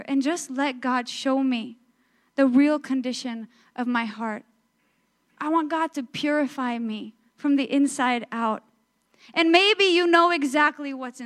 and just let God show me the real condition of my heart. I want God to purify me from the inside out and maybe you know exactly what's